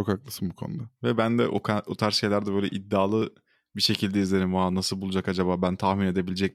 haklısın bu konuda. Ve ben de o, o tarz şeylerde böyle iddialı bir şekilde izlerim. Aa, nasıl bulacak acaba? Ben tahmin edebilecek